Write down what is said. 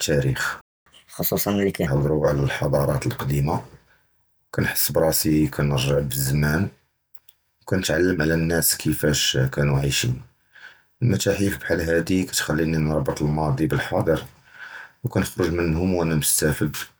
הַתַּארִיח פְחוּصַא לִי קִיְהַדְרוּ עַל הַחֲדַרָאט הַקְּדִימָה, קַנְחַס בְרַאסִי קִנְרַגְ'ע בַזְזְמַאן וְקִנְתְעַלְמְ עַל הַנְנָאס כִּיְפַאש קִנּוּ עַיְשִין, הַמְּתַאחֵף בְחַל הַדִי קִתְכַלִינִי נַרְבְּט הַמַּאְדִי בַחַאֲדֶר וְקִנְכְּרַגְ'וּ מִנְהוּם אָנָא מֻסְתַפְד